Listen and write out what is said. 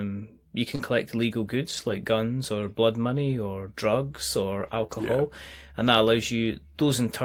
um, you can collect illegal goods like guns or blood money or drugs or alcohol, yeah. and that allows you those in turn